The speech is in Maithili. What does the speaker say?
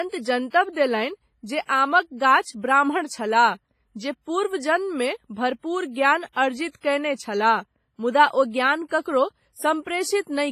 जनतब देलनि जे आमक गाछ ब्राह्मण छलाह, जे पूर्व जन्ममे भरपूर ज्ञान अर्जित कयने छलाह, मुदा ओ ज्ञान ककरो सम्प्रेषित नहि